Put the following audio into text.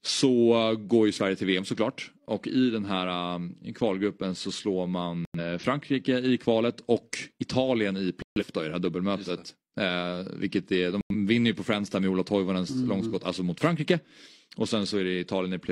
så går ju Sverige till VM såklart. Och i den här um, kvalgruppen så slår man eh, Frankrike i kvalet och Italien i playoff då i det här dubbelmötet. Det. Eh, vilket är, de vinner ju på Friends där med Ola Toivonens mm. långskott, alltså mot Frankrike. Och sen så är det Italien i